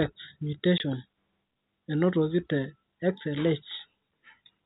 PHEX mutations enotoki te XLH.